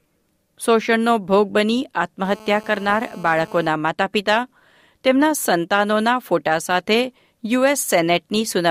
શોષણનો ભોગ બની આત્મહત્યા કરનાર બાળકોના માતા પિતા તેમના સંતાનોના ફોટા સાથે યુએસ સેનેટની